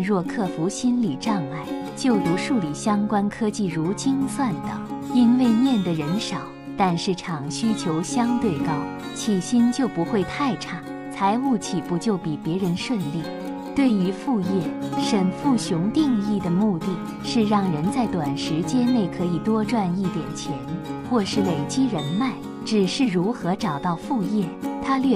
若克服心理障碍，就读数理相关科技如精算等，因为念的人少，但市场需求相对高，起薪就不会太差，财务起步就比别人顺利。对于副业，沈富雄定义的目的是让人在短时间内可以多赚一点钱，或是累积人脉，只是如何找到副业。他略